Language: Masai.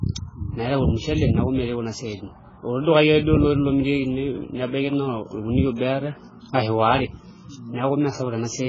nayau ormushele niaku meetae kuna siatin kuti dukai ake duo lomirieki nebaiki naa orkunia obo eetae ashu waare niaku meesapuk enasiai